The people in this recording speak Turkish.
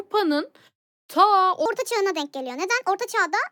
Avrupa'nın ta orta çağına denk geliyor. Neden? Orta çağda